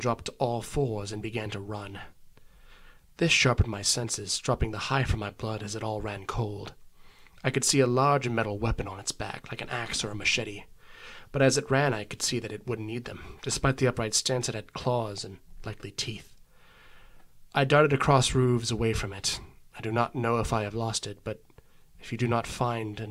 dropped to all fours and began to run. This sharpened my senses, dropping the high from my blood as it all ran cold. I could see a large metal weapon on its back, like an axe or a machete. But as it ran, I could see that it wouldn't need them. Despite the upright stance, it had claws and likely teeth. I darted across roofs away from it. I do not know if I have lost it, but if you do not find